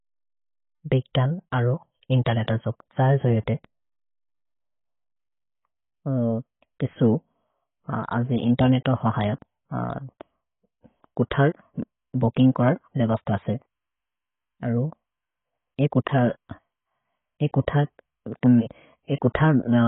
बिक्यन् अरो इन्तेर्नेत जोग्। जर् जोयेते पिसो अजे इन्तेर्नेत होहयत् कुथर् बोकिन्ग् कोरर् मेबस्त असे। अरो ए कुथर्